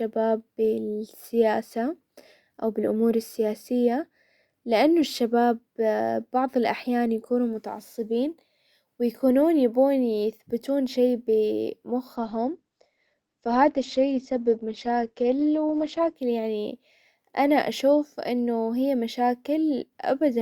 الشباب بالسياسة او بالامور السياسية، لانه الشباب بعظ الاحيان يكونوا ،متعصبين ويكونون يبون يثبتون شي بمخه فهذا الشي يسبب مشاكل ومشاكل يعني انا اشوف انه هي مشاكل ابدا